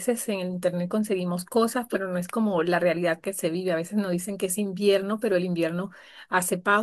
veces en el internet conseguimos cosas, pero no es como la realidad que se vive. A veces nos dicen que es invierno, pero el invierno hace pausas,